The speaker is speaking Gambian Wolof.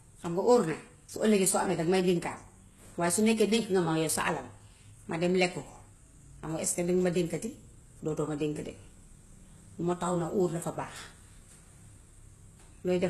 Xam nga óor na. Su ëllëgee soo amee daŋ may dénkaat. Waaye su nekkee dénk nga ma yaw sa alal, ma dem lekk ko man la iska diŋ ma dénkati. Dootoo ma dénk de. Moo tax man la óor dafa baax. Looy defe